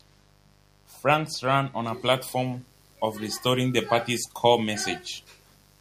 Franks ran on a platform of restoring the party's core message.